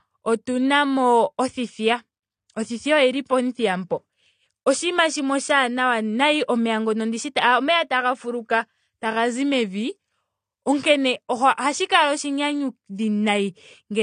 otunamo othithiya. Othithiya oyili pomuthiya mpo. Oshinima shimwe oshaanawa nayi. omeya ngono ndishi. omeya taga fuluka tagazi mevi. Onkene ohashi kala oshinyanyudhi naayi